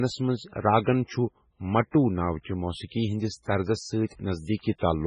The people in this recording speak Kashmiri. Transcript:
گَانس منٛز راگن چُھ مَٹو ناو چہِ موسیٖقی ہِنٛدِس طرزس سۭتۍ نزدیٖکی تعلُق